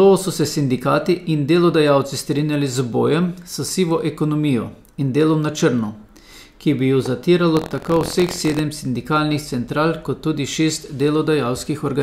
so se sindikati in delodajalci strinjali z bojem s sivo ekonomijo in delom na črno, ki bi ju zatiralo tako vseh sedem sindikalnih central kot tudi šest delodajalskih